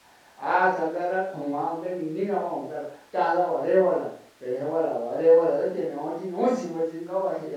hasta ndara kjua'an binti naa la ba ta tharegua al pero je'o ba la daree ba la ndatene tino tsjio tsinga ba ji'a